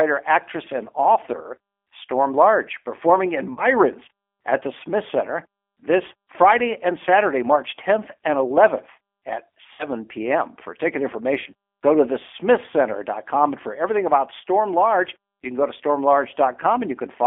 actress, and author Storm Large performing in Myron's at the Smith Center this Friday and Saturday, March 10th and 11th at 7 p.m. For ticket information, go to thesmithcenter.com. And for everything about Storm Large, you can go to stormlarge.com and you can follow